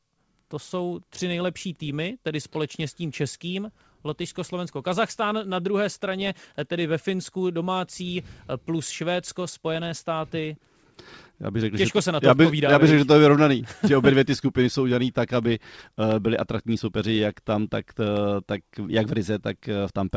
to jsou tři nejlepší týmy, tedy společně s tím českým. Lotyšsko, Slovensko, Kazachstán. Na druhé straně eh, tedy ve Finsku domácí eh, plus Švédsko, Spojené státy, já bych řekl, Těžko že, se na to já bych, odpovídá, já bych řekl, že to je vyrovnaný, že obě dvě ty skupiny jsou udělané tak, aby eh, byly atraktivní soupeři jak tam, tak, eh, tak jak v Rize, tak eh, v Tampere.